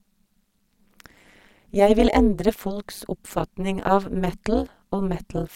Jeg vil endre folks oppfatning av metal og